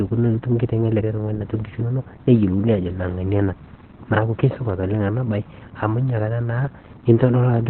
achor, achor sesen pooki, naa kesupat naa nkerai